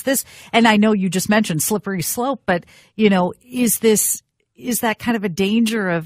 this, and I know you just mentioned slippery slope, but, you know, is this, is that kind of a danger of,